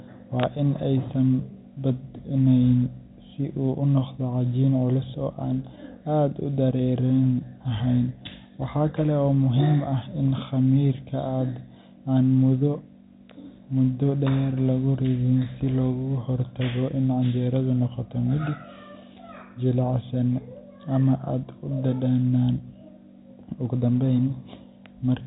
waa in aysan badnayn si uu u noqdo cajiin culus oo aan aad u dareere ahayn. Waxaa kale oo muhiim ah in khamiirka aan muddo dheer lagu ridin si looga hortago in canjeeradu noqoto mid jilicsan ama aad u dhanaan. Ugu dambayn, marka